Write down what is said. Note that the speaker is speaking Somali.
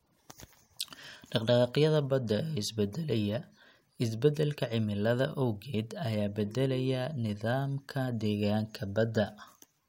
Dhaqdhaqaaqyada badda ee isbeddelaya isbeddelka cimilada awgeed ayaa beddelaya nidaamka deegaanka badda.